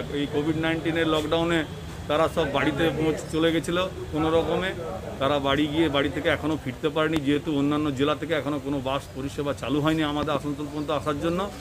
এই কোভিড নাইন্টিনের লকডাউনে তারা সব বাড়িতে চলে গেছিলো কোনো রকমে তারা বাড়ি গিয়ে বাড়ি থেকে এখনও ফিরতে পারেনি যেহেতু অন্যান্য জেলা থেকে এখনও কোনো বাস পরিষেবা চালু হয়নি আমাদের আসানসোল পর্যন্ত আসার জন্য